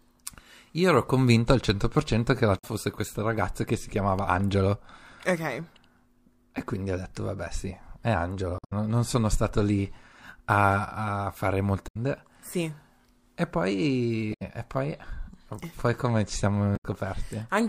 Io ero convinto al 100% che l'altra fosse questo ragazzo che si chiamava Angelo. Ok. E quindi ho detto, vabbè, sì, è eh, Angelo, non, non sono stato lì a, a, fare molte domande. Sì. E poi, e poi, poi come ci siamo scoperti?